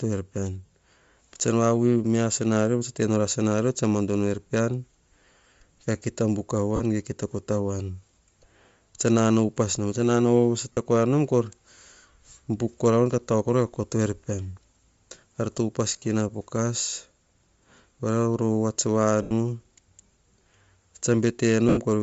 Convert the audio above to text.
kotoer pean. Patsan vavui ve asinarion. Patsor tenor asinarior tsa vadono er pean. Kita buk avoan ka kita kota avoan. Patsan nanao upas nom tsa kita kotoavoan. Pean tsa nanao vavasat nom. Kor buk kopa voan ka tago kora voan kake to er pean ar to te upas na po kas. Oria voro vovoats vanu tsa betenom kor